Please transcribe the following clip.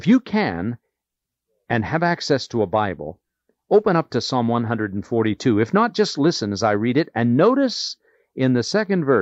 you can and have access to a Bible, open up to Psalm 142. If not, just listen as I read it and notice in the second